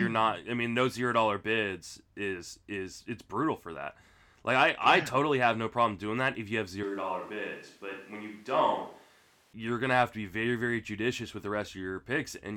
you're not. I mean, those zero dollar bids is is it's brutal for that. Like I, yeah. I totally have no problem doing that if you have zero dollar bids, but when you don't, you're gonna have to be very very judicious with the rest of your picks, and